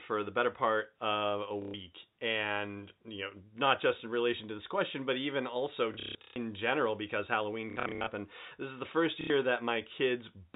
for the better part of a week, and you know, not just in relation to this question, but even also just in general because Halloween coming up, and this is the first year that my kids